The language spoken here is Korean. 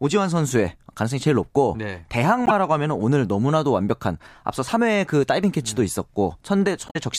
오지환 선수의 가능성이 제일 높고 네. 대항마라고 하면 오늘 너무나도 완벽한 앞서 3회 그 다이빙 캐치도 음. 있었고 천대 천재 적시타도